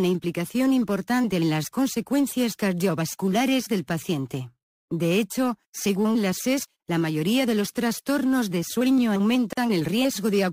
implicación importante en las consecuencias cardiovasculares del paciente. De hecho, según las SES, e la mayoría de los trastornos de sueño aumentan el riesgo de